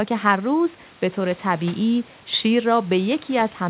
که هر روز به طور طبیعی شیر را به یکی از